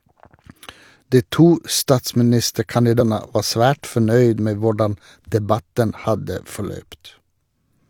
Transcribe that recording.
De to statsministerkandidatene var svært fornøyd med hvordan debatten hadde forløpt.